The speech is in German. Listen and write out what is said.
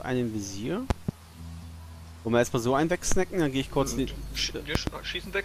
einen Visier. Wollen wir erstmal so einen wegsnacken, dann gehe ich kurz in den... Sch oh, schießen weg.